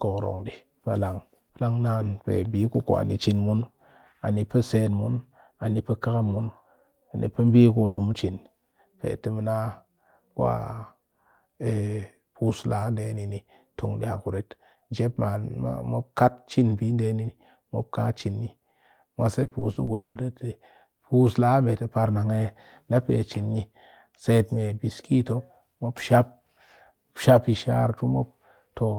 kokorong ɗi, plang plang naan pe mbi ku kwa ni du mu cin ani pɨ sen mun ani pe khakam mun ani pe mbi kudu cin te mu na puus laa ni ni tong diya kuret njep man mop kat cin mbi nde mop ka cin mwase pus di wul te, puus la man ni par nang iyi? Daa pe cin ni set mee biskit shap shap shar ta mop.